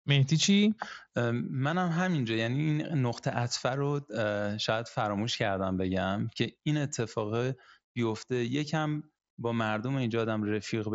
مهدی چی؟ منم همینجا یعنی این نقطه عطفه رو شاید فراموش کردم بگم که این اتفاق بیفته یکم با مردم ایجادم رفیق